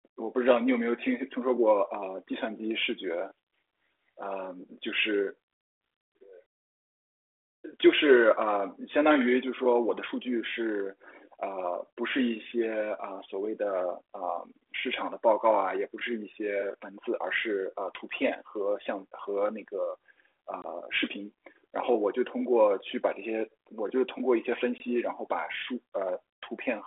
我不知道你有没有听听说过呃，计算机视觉，嗯，就是就是啊、呃相当于就是说我的数据是啊，呃，不是一些啊、呃所谓的啊、呃市场的报告啊，也不是一些文字，而是啊呃图片和像和那个呃视频。然后我就通过去把这些，我就通过一些分析，然后把数呃图片